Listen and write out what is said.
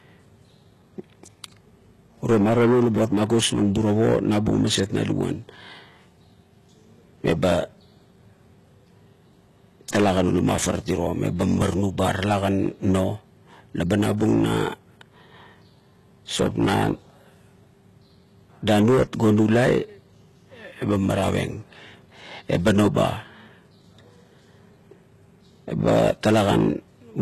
Urie maro nung la buat magosnung burap o nabung maset na luguan eba tarakan ulam afarat iro meba mamaranu ba talakan no, laba nabung na sop na danuot ga onalai, eba maropieng eba no ba, eba talakan